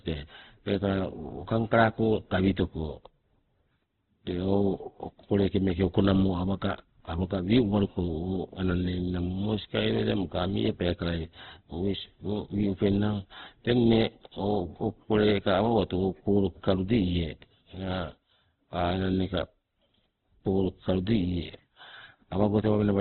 tee peekela wakang kalako gawitoko. Tee o kokoleke meeke okonamo awanga, awanga meeke wi'uwaluko o enanne ninang moskai loida o amie peekalai wi'upenawa, teng inne o kokole awa owatu o polo keka liduie enanneka polokeka liduie. Awago tewa menabas